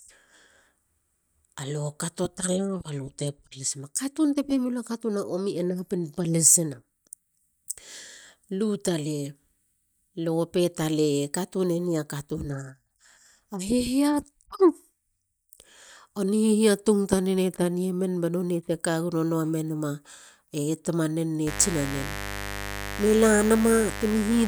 katun te pemilu a katun a omi e taten palisina. lu talei. le go pe. a katuneni a katun a hihiatung u ni hihiatung tanen e taniemen bate ka gononua mename tamanen ne tsinanen me lanama temi